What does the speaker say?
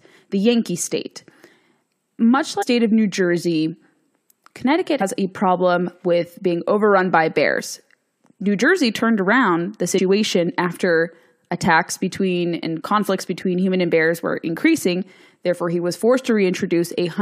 the Yankee state. Much state of New Jersey, Connecticut has a problem with being overrun by bears. New Jersey turned around the situation after attacks between and conflicts between human and bears were increasing Therefore, he was forced to reintroduce a hunt